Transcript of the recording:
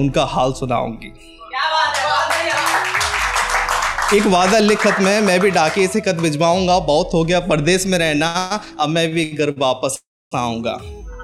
उनका हाल सुनाऊंगी एक वादा लिख खत में मैं भी डाके से खत भिजवाऊंगा बहुत हो गया परदेश में रहना अब मैं भी घर वापस आऊंगा